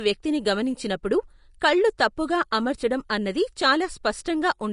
వ్యక్తిని గమనించినప్పుడు, కళ్ళు తప్పుగా అమర్చడం అన్నది చాలా స్పష్టంగా